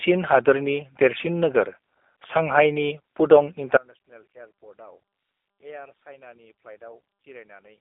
चीन हादोरनि देरसिन नोगोर सांहाइनि पुडं